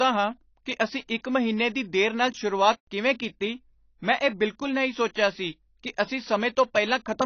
ਹਾਂ ਕਿ ਅਸੀਂ ਇੱਕ ਮਹੀਨੇ ਦੀ ਦੇਰ ਨਾਲ ਸ਼ੁਰੂਆਤ ਕਿਵੇਂ ਕੀਤੀ, ਮੈਂ ਇਹ ਬਿਲਕੁਲ ਨਹੀਂ ਸੋਚਿਆ ਸੀ ਕਿ ਅਸੀਂ ਸਮੇਂ ਤੋਂ ਪਹਿਲਾਂ ਖ਼ਤਮ